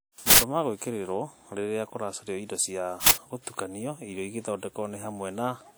Maũndũ magwĩkĩrĩrwo rĩrĩa kũracario indo cia gũtukanio irio igĩthondekwo nĩ hamwe na: